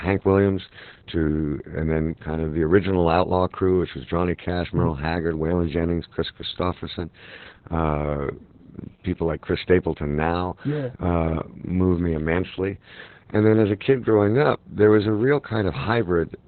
Hank Williams, to and then kind of the original outlaw crew, which was Johnny Cash, Merle mm-hmm. Haggard, Waylon Jennings, Kris Kristofferson. Uh, people like Chris Stapleton now yeah. uh, move me immensely. And then as a kid growing up, there was a real kind of hybrid.